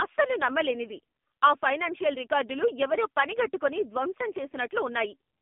అస్సలు నమ్మలేనిది! ఆ ఫైనాన్షియల్ రికార్డులు ఎవరో పనిగట్టుకుని ధ్వంసం చేసినట్లు ఉన్నాయి!